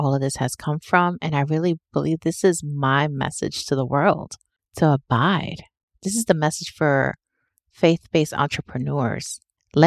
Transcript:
all of this has come from. And I really believe this is my message to the world to abide. This is the message for faith based entrepreneurs. Let